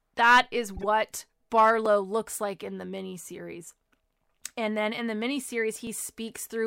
that is what Barlow looks like in the mini series. And then in the miniseries, he speaks through